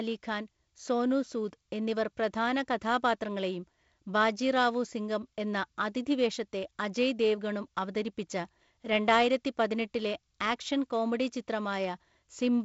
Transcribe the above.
അലി ഖാൻ, സോനു സൂദ് എന്നിവർ പ്രധാനകഥാപാത്രങ്ങളെയും ബാജിറാവു സിംഗം എന്ന അതിഥിവേഷത്തെ അജയ് ദേവ്ഗണും അവതരിപ്പിച്ച രണ്ടായിരത്തിപതിനെട്ടിലെ ആക്ഷൻ കോമഡിചിത്രമായ സിംബ